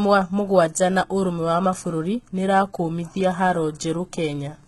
mũgwanja na ũrũmwe wa mabũrũri nĩrakũmĩthia haro njeru Kenya